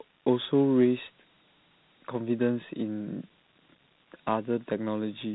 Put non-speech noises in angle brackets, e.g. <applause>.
<noise> also raised confidence in other technology